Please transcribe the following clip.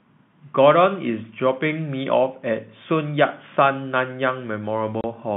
Gorden is dropping me off at Sun Yat Sen Nanyang Memorial Hall